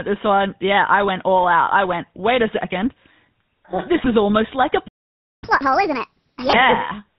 at this one, yeah, I went all out. I went, wait a second. This is almost like a plot hole, isn't it? Yeah.